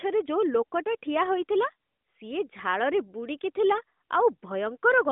ପଛରେ ଯୋଉ ଲୋକଟା ଠିଆ ହେଇଥିଲା, ସିଏ ଝାଳରେ ବୁଡ଼ିକି ଥିଲା ଆଉ ଭୟଙ୍କର